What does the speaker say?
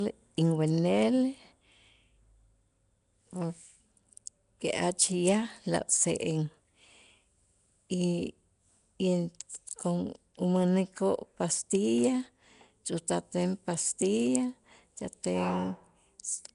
inwenel que jach yaj a' se'en y y con umänikoo' pastilla tutz'ajten pastilla tz'ajten